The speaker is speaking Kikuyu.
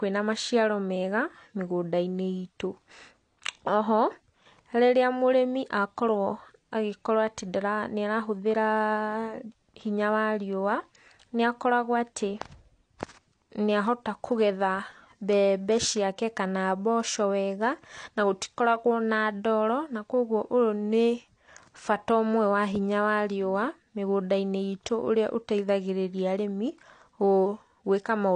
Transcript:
kũrĩ na maciaro mega mĩgũnda-inĩ itũ. O ho rĩrĩa mũrĩmi akorwo agĩkorwo atĩ nĩahũthĩra hinya wa riũa nĩakoragwo atĩ nĩahota kũgetha mbembe ciake kana mboco wega na gũtikoragwo na ndoro, na koguo ũyũ nĩ bata ũmwe wa hinya wa riũa mĩgũnda-inĩ itũ ũrĩa ũteithagĩrĩria arĩmi gwĩka maũndũ